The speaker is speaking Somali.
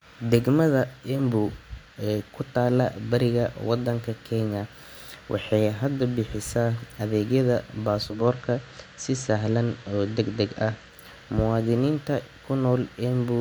Degmada Embu ee ku taalla bariga waddanka Kenya waxay hadda bixisaa adeegyada baasaboorka si sahlan oo degdeg ah. Muwaadiniinta ku nool Embu